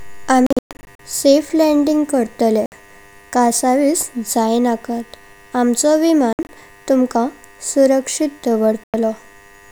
आमी safe landing कर्ताले, कासाविस जाइनाकात। आमचो विमान तुमका सुरक्षित दावरतलो।